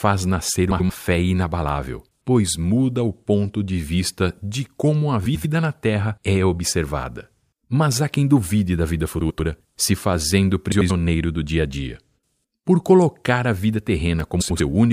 faz nascer uma fé inabalável, pois muda o ponto de vista de como a vida na Terra é observada. Mas há quem duvide da vida futura, se fazendo prisioneiro do dia a dia. Por colocar a vida terrena como seu único